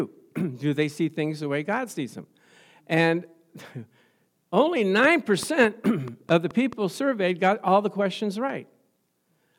do they see things the way God sees them? And only 9% of the people surveyed got all the questions right.